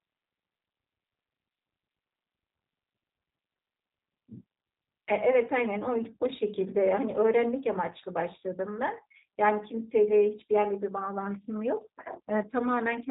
E, Evet aynen o, o şekilde hani öğrenmek amaçlı başladım ben. Yani kimseyle hiçbir yerle bir bağlantım yok. E, tamamen